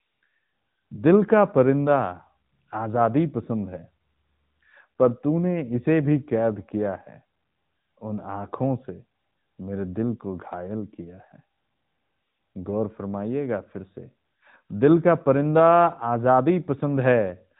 दिल का परिंदा आज़ादी पसंद है पर तूने इसे भी कैद किया है उन आँखों से मेरे दिल को घायल किया है गौर फरमाइएगा फिर से दिल का परिंदा आज़ादी पसंद है